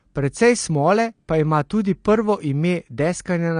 Precej smole pa ima tudi prvo ime deskanja